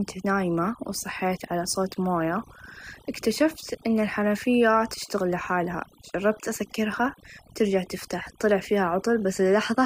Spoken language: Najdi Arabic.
كنت نايمه و صحيت على صوت مويا إكتشفت إن الحنفيا تشتغل لحالها چربت أسكرها ترچع تفتح طلع فيها عطل بس للحظه